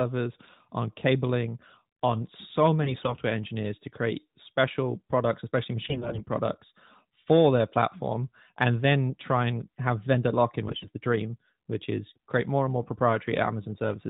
servers, on cabling, on so many software engineers to create special products, especially machine learning products, for their platform, and then try and have vendor lock in, which is the dream, which is create more and more proprietary Amazon services